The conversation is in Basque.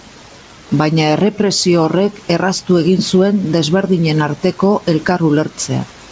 Baina errepresio horrek erraztu egin zuen desberdinen arteko elkar ulertzea.